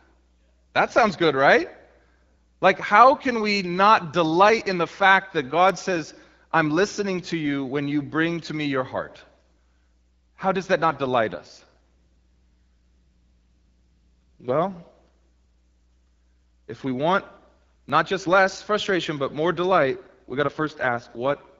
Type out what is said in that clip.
That sounds good, right? Like, how can we not delight in the fact that God says, I'm listening to you when you bring to me your heart? How does that not delight us? Well, if we want not just less frustration, but more delight, we got to first ask, what